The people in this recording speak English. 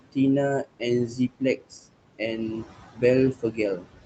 Tena Enzyplex and Blephagel